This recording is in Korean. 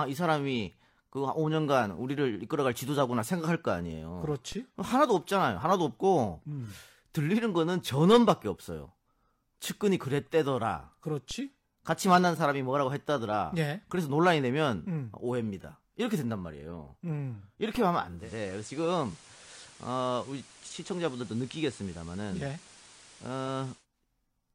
이 사람이 그 5년간 우리를 이끌어갈 지도자구나 생각할 거 아니에요. 그렇지. 하나도 없잖아요. 하나도 없고 음. 들리는 거는 전언밖에 없어요. 측근이 그랬대더라. 그렇지. 같이 만난 사람이 뭐라고 했다더라. 예. 그래서 논란이 되면 음. 오해입니다. 이렇게 된단 말이에요. 음. 이렇게 하면 안 돼. 그래서 지금 어, 우리 시청자분들도 느끼겠습니다만은 예. 어,